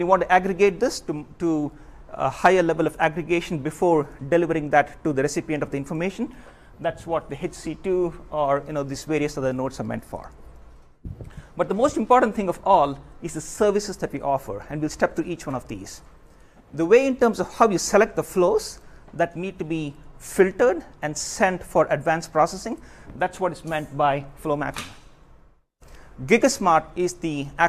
you want to aggregate this to, to a higher level of aggregation before delivering that to the recipient of the information, that's what the HC2 or you know these various other nodes are meant for. But the most important thing of all is the services that we offer, and we'll step through each one of these. The way in terms of how you select the flows that need to be filtered and sent for advanced processing. That's what is meant by flow mapping. GigaSmart is the